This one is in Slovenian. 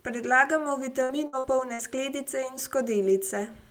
Predlagamo vitaminov polne skledice in skodelice!